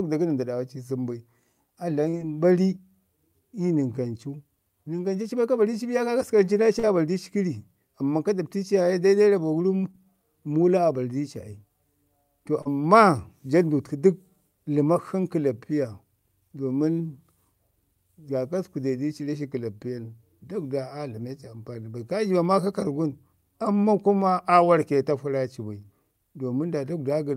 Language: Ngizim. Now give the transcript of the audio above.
daguda gənən da ɗaawa ci sən bai a dlami bari ii nən kancu, nən kanca ci ka bari ci yaye kaakasku ancu naa acin aa bari di ci kəri amma ka dapti ci yaaye daidai raabo gəri Muula aa bari dici ai. To amman, jandutku dək ləma nən kəlappiya, do min kaakasku de dici rashi kəlappiya nən, daguda aa dlame ci ampani bai. Ka jəbo maaka karrgun amman kuma aa warkata fura ci bai, domin da daguda aa gən